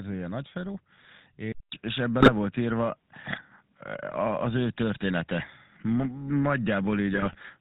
szerzője Nagyferú, és, és ebben le volt írva a, az ő története. Nagyjából így a